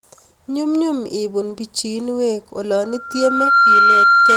Nyumnyum ipuun pichiinwek olanityemee inetgei kiy